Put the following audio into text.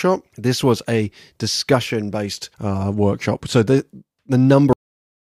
This was a discussion based uh, workshop. So the the number